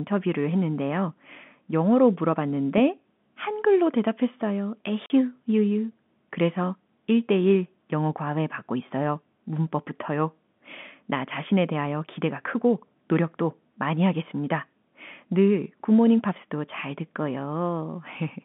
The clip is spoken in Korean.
인터뷰를 했는데요. 영어로 물어봤는데 한글로 대답했어요. 에휴, 유유. 그래서 1대1 영어 과외 받고 있어요. 문법부터요. 나 자신에 대하여 기대가 크고 노력도 많이 하겠습니다. 늘 굿모닝 팝스도 잘 듣고요.